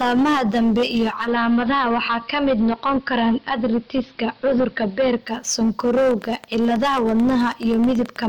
astamaha dambe iyo calaamadaha waxaa ka mid noqon kara arthritis-ka, cudurka beerka, sonkorowga, cilladaha wadnaha, iyo midabka